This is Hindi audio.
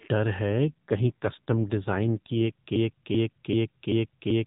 डर हैं कहीं कस्टम डिज़ाइन किए केक बेहूदा